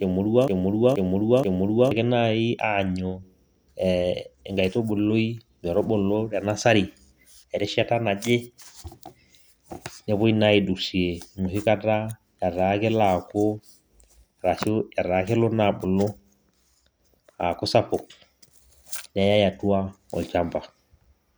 ake naai aanyu eeh enkaitubului metubulu tenasari erishata naje, nepuoi naa aidurrie enoshikata etaa kelo aaku arashu etaa kelo naa abulu aaku sapuk, neyai atua olshamba.